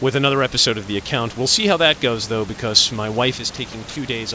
with another episode of The Account. We'll see how that goes, though, because my wife is taking two days off from